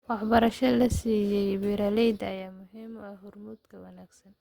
Waxbarasho la siiyo beeralayda ayaa muhiim u ah horumarka wanaagsan.